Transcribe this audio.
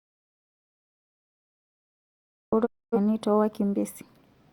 oo ropiyiani too wakimbisi